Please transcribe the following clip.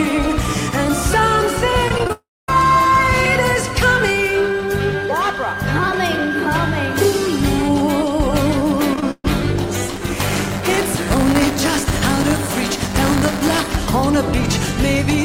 and something great is coming. Barbara, coming, coming. It's only just out of reach, down the block on a beach, maybe